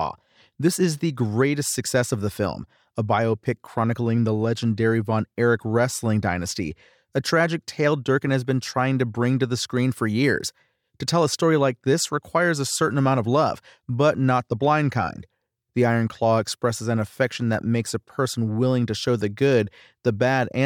This is the greatest success of the film, a biopic chronicling the legendary Von Erich wrestling dynasty, a tragic tale Durkin has been trying to bring to the screen for years. To tell a story like this requires a certain amount of love, but not the blind kind. The Iron Claw expresses an affection that makes a person willing to show the good, the bad, and